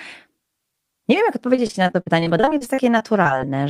Nie wiem, jak odpowiedzieć na to pytanie, bo dla mnie to jest takie naturalne,